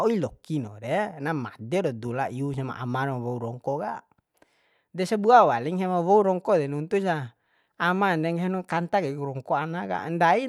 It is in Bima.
oi lokin waure na mader dula iusa ma ama ra wou rongko ka de sabua wali ngahimu wou rongko de nuntusa aman de nggahim kanta kai ku rongko ana ka ndainde